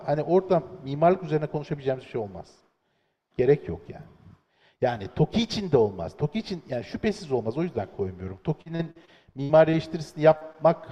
hani oradan mimarlık üzerine konuşabileceğimiz bir şey olmaz. Gerek yok yani. Yani TOKİ için de olmaz. TOKİ için yani şüphesiz olmaz. O yüzden koymuyorum. TOKİ'nin mimari eleştirisini yapmak